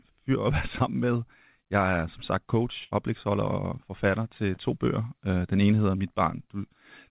fyr at være sammen med. Jeg er som sagt coach, oplægsholder og forfatter til to bøger. Øh, den ene hedder Mit barn, du